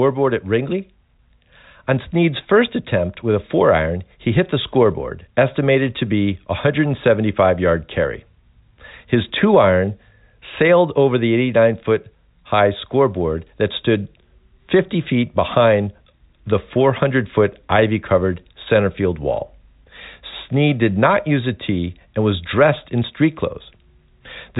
scoreboard at Wrigley? On Snead's first attempt with a four iron, he hit the scoreboard, estimated to be a 175 yard carry. His two iron sailed over the 89 foot high scoreboard that stood 50 feet behind the 400 foot ivy covered center field wall. Snead did not use a tee and was dressed in street clothes.